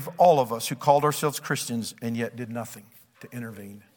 all of us who called ourselves Christians and yet did nothing to intervene.